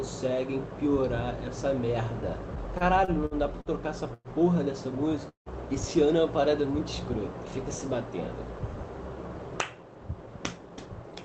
conseguem piorar essa merda. Caralho, não dá pra trocar essa porra dessa música. Esse ano é uma parada muito escrota, fica se batendo.